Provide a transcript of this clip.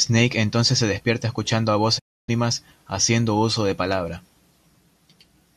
Snake entonces se despierta escuchando a voces anónimas haciendo uso de palabra.